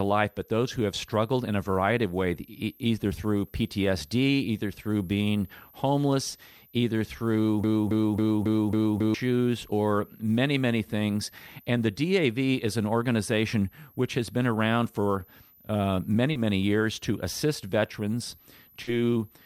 life, but those who have struggled in a variety of ways, either through PTSD, either through being homeless, either through issues, or many, many things. And the DAV is an organization which has been around for uh, many, many years to assist veterans to